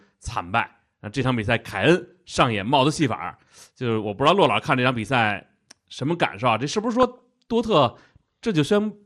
惨败。那这场比赛，凯恩上演帽子戏法，就是我不知道洛老看这场比赛什么感受啊？这是不是说多特这就宣